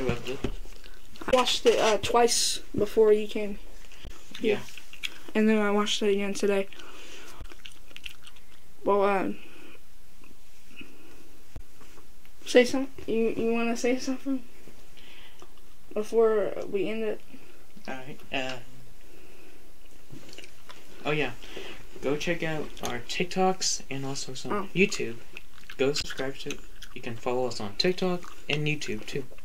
loved it. watched it uh, twice before you came. Yeah. yeah. And then I watched it again today. Well, uh, say something. You you want to say something before we end it? All right. Uh. Oh yeah go check out our TikToks and also some oh. YouTube. Go subscribe to. You can follow us on TikTok and YouTube too.